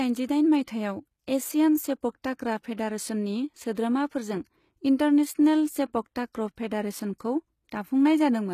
दाइजिदाइन माइथायाव, Asian sepaktakraw फेडारेशननि सोद्रोमाफोरजों इन्टारनेशनेल सेपकटाक्र' फेडारेशनखौ दाफुंनाय जादोंमोन।